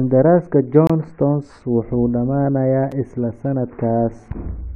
Qandaraaska John Stones wuxuu dhamaanayaa isla sanadkaas.